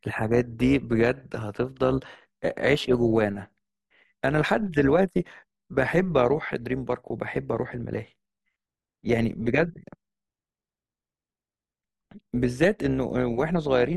الحاجات دي بجد هتفضل عشق جوانا انا لحد دلوقتي بحب اروح دريم بارك وبحب اروح الملاهي يعني بجد بالذات انه واحنا صغيرين